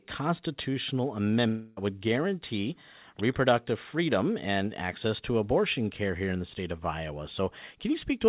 constitutional amendment would guarantee reproductive freedom and access to abortion care here in the state of Iowa. So, can you speak to